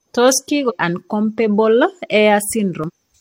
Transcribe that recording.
Tos kikoitoo uncombable hair syndrome?